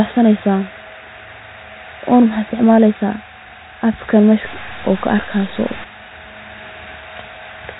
baxsaneysa, waxaana isticmaleysa waxa aad meesha ku arki hayso.